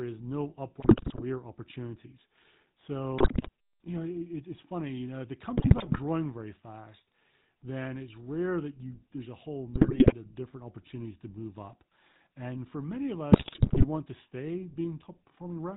is no upward career opportunities. So you know, it, it's funny. You know, the company's not growing very fast. Then it's rare that you there's a whole myriad of different opportunities to move up. And for many of us, we want to stay being top performing